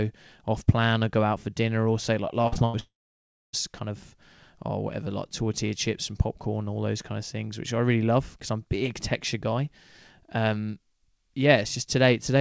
off plan, I go out for dinner, or say like last night was was kind of or oh, whatever, like tortilla chips and popcorn, all those kind of things, which I really love because I'm big texture guy. Um, yeah, it's just today. Today